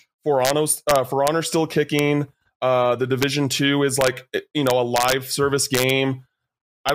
For Honor, uh, For Honor still kicking, uh the Division 2 is like you know a live service game I